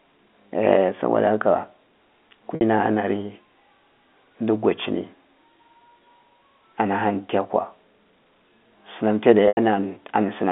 iye soboda haka kulini ahanari ndi gwaichini ana hani tiyakwa sinam tiya iya na ri ani sinam